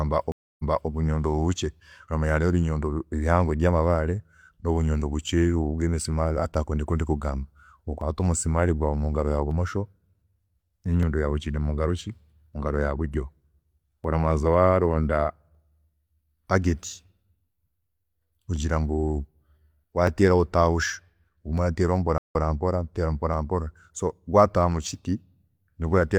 obunyundo obu obukye, oramanya hariho ebinyundo ebi ebihango ebyamabaare nobunyundo obukye obu obwemisimaari, hati ako niko ndi kugamba, orakwaata omusimaari mungaro ya bumosho, nenyundo mungaro ya buryo orabanza waronda target, kugira ngu wateeraho gutahusha, ogume orateeramu mpora mpora orateeraho mpora mpora so gwataaha mukiti niho orateera